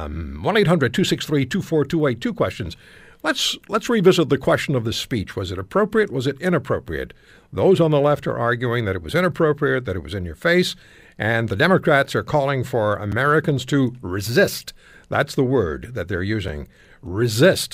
Um, 1 800 263 2428. Two questions. Let's, let's revisit the question of the speech. Was it appropriate? Was it inappropriate? Those on the left are arguing that it was inappropriate, that it was in your face, and the Democrats are calling for Americans to resist. That's the word that they're using resist.